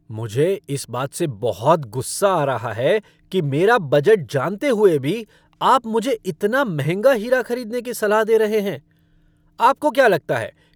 मुझे इस बात से बहुत गुस्सा आ रहा है कि मेरा बजट जानते हुए भी आप मुझे इतना महंगा हीरा खरीदने की सलाह दे रहे हैं। आपको क्या लगता है